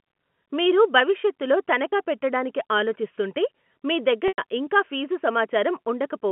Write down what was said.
మీరు భవిష్యత్తులో తనఖా పెట్టడానికి ఆలోచిస్తుంటే, మీ దగ్గర ఇంకా ఫీజు సమాచారం ఉండకపోవచ్చు.